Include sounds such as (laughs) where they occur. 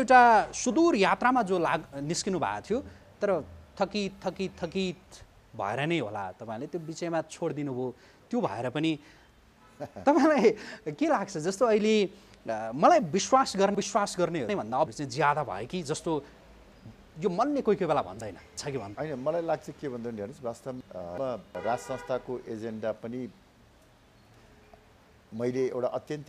एउटा सुदूर यात्रामा जो लाग निस्किनु भएको थियो तर थकित थकित थकित भएर नै होला तपाईँले त्यो विषयमा छोडिदिनु भयो त्यो भएर पनि (laughs) तपाईँलाई के लाग्छ जस्तो अहिले मलाई विश्वास गर्ने भन्दा अविश्वास गर्नेहरू चाहिँ ज्यादा भयो कि जस्तो यो मनले कोही कोही बेला भन्छ कि भन्दैन होइन मलाई लाग्छ के भन्दा हेर्नुहोस् वास्तवमा राज संस्थाको एजेन्डा पनि मैले एउटा अत्यन्तै